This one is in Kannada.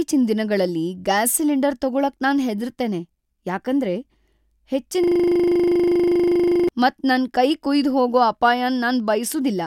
ದಿನಗಳಲ್ಲಿ ಗ್ಯಾಸ್ ಸಿಲಿಂಡರ್ ತಗೋಳಕ್ ನಾನ್ ಹೆದರ್ತ್ತೇನೆ ಯಾಕಂದ್ರೆ ಹೆಚ್ಚಿನ್ ಮತ್ ನನ್ ಕೈ ಕುಯ್ದು ಹೋಗೋ ಅಪಾಯನ್ ನಾನ್ ಬಯ್ಸುದಿಲ್ಲ.